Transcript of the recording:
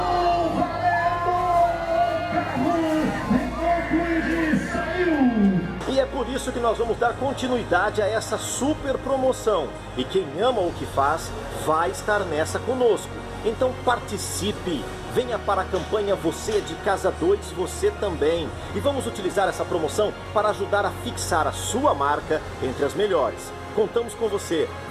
E é por isso que nós vamos dar continuidade a essa super promoção. E quem ama o que faz vai estar nessa conosco. Então participe, venha para a campanha Você é de Casa 2, você também. E vamos utilizar essa promoção para ajudar a fixar a sua marca entre as melhores. Contamos com você.